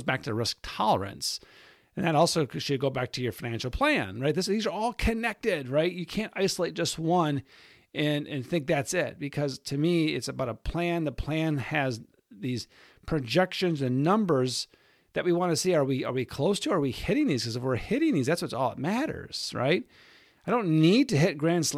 back to risk tolerance. And that also should go back to your financial plan, right? This, these are all connected, right? You can't isolate just one and and think that's it because to me it's about a plan the plan has these projections and numbers that we want to see. Are we are we close to? Are we hitting these? Because if we're hitting these, that's what's all that matters, right? I don't need to hit grand